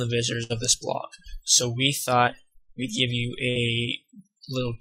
the visitors of this blog. So we thought we'd give you a little